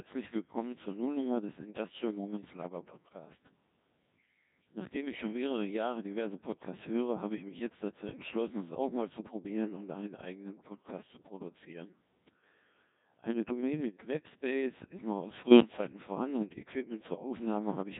herzlich willkommen zur Nullnummer des Industrial Moments Laber Podcast. Nachdem ich schon mehrere Jahre diverse Podcasts höre, habe ich mich jetzt dazu entschlossen, es auch mal zu probieren und einen eigenen Podcast zu produzieren. Eine Domain mit Webspace ist noch aus früheren Zeiten vorhanden und Equipment zur Aufnahme habe ich